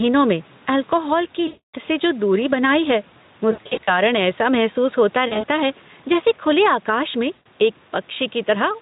महीनों से अल्कोहल की से जो दूरी बनाई है, उसके कारण ऐसा महसूस होता रहता है जैसे खुले आकाश में एक पक्षी की तरह